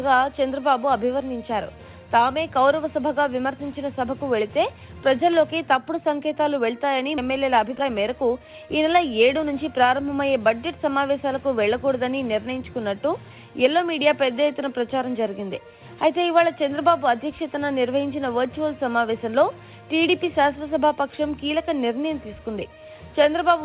చంద్రబాబు అభివర్ణించారు తామే కౌరవ సభగా విమర్శించిన సభకు వెళితే ప్రజల్లోకి తప్పుడు సంకేతాలు వెళ్తాయని ఎమ్మెల్యేల అభిప్రాయం మేరకు ఈ నెల ఏడు నుంచి ప్రారంభమయ్యే బడ్జెట్ సమావేశాలకు వెళ్లకూడదని నిర్ణయించుకున్నట్టు ఎల్లో మీడియా పెద్ద ఎత్తున ప్రచారం జరిగింది అయితే ఇవాళ చంద్రబాబు అధ్యక్షతన నిర్వహించిన వర్చువల్ సమావేశంలో టీడీపీ శాసనసభ పక్షం కీలక నిర్ణయం తీసుకుంది చంద్రబాబు